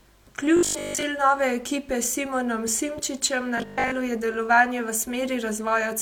Ključni cilj nove ekipe s Simonom Simčičem na čelu je delovanje v smeri razvoja